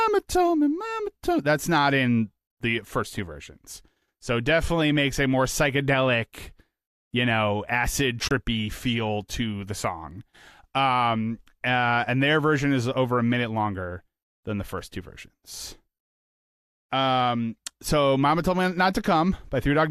"Mama told me, Mama told." That's not in the first two versions. So definitely makes a more psychedelic, you know, acid trippy feel to the song. Um, uh, and their version is over a minute longer than the first two versions. Um, so Mama Told Me Not to Come by Three Dog